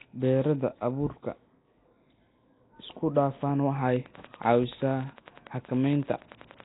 Beeridda abuurka isku-dhafan waxay caawisaa xakamaynta